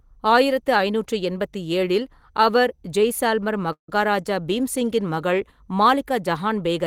ஆயிரத்து ஐநூற்றி எண்பத்தி ஏழில் அவர் ஜெய்சால்மர் மகாராஜா பீம் சிங்கின் மகள் மாலிகா ஜஹான்